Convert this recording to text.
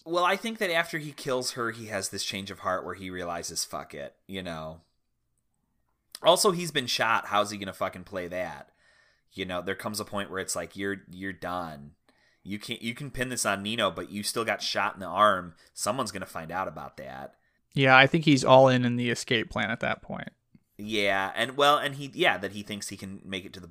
Well, I think that after he kills her, he has this change of heart where he realizes, fuck it, you know. Also, he's been shot. How's he gonna fucking play that? You know, there comes a point where it's like you're you're done. You can not you can pin this on Nino, but you still got shot in the arm. Someone's gonna find out about that. Yeah, I think he's all in in the escape plan at that point. Yeah, and well, and he yeah that he thinks he can make it to the